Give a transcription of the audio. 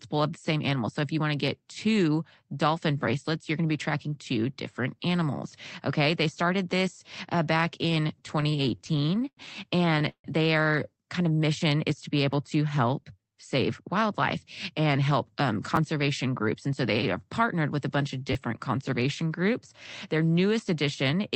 of the same animal. So if you want to get two dolphin bracelets, you're going to be tracking two different animals. Okay. They started this uh, back in 2018 and they are kind of mission is to be able to help save wildlife and help um, conservation groups. And so they have partnered with a bunch of different conservation groups. Their newest addition